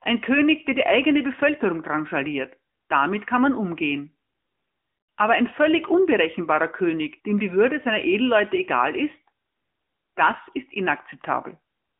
ein König, der die eigene Bevölkerung drangsaliert. Damit kann man umgehen. Aber ein völlig unberechenbarer König, dem die Würde seiner Edelleute egal ist, das ist inakzeptabel.